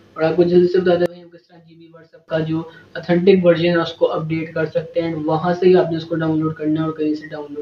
और आपको जल्दी से बताते भाई हम किस तरह जी बी व्हाट्सएप का जो अथेंटिक वर्जन है उसको अपडेट कर सकते हैं एंड वहाँ से ही आपने उसको डाउनलोड करना है और कहीं से डाउनलोड